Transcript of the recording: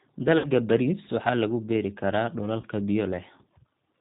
Dalagga bariis waxaa lagu beeri karaa dhulalka biyo leh.